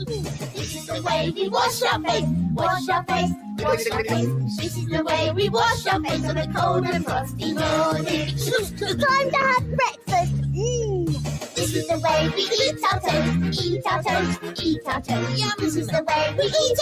is the way we wash our face, wash our face, wash our face. This is the way we wash our face on a cold and frosty morning. Time to have breakfast. Mm. This is the way we eat our toast our Yum. This is the way we eat